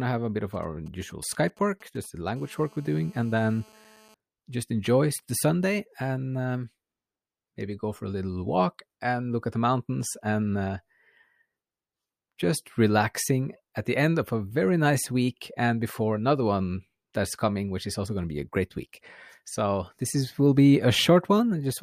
to have a bit of our usual Skype work, just the language work we're doing, and then just enjoy the Sunday and um, maybe go for a little walk and look at the mountains and uh, just relaxing at the end of a very nice week and before another one that's coming, which is also going to be a great week. So this is will be a short one. I just